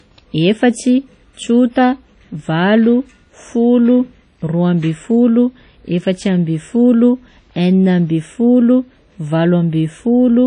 efatsy, tsota valo, folo, roa ambifolo, efatsy ambifolo, enina ambifolo, valo ambifolo,